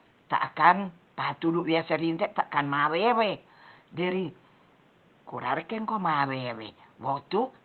ta'akan patudu weserinte takamarere deri korareken komarerewe wotu